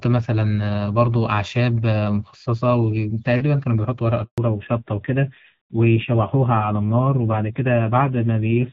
مثلا برضو أعشاب مخصصة وتقريبا كانوا بيحطوا ورق لورا وشطة وكده ويشوحوها على النار وبعد كده بعد ما بيسلق